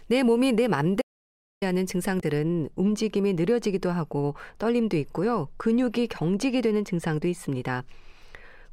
내 몸이 내 맘대로 않은 증상들은 움직임이 느려지기도 하고 떨림도 있고요. 근육이 경직이 되는 증상도 있습니다.